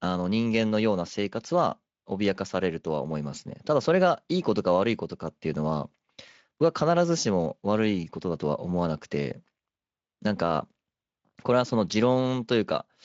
あの、人間のような生活は、脅かされるとは思いますね。ただ、それがいいことか悪いことかっていうのは、は必ずしも悪いことだとは思わなくて、なんか、これはその持論というか、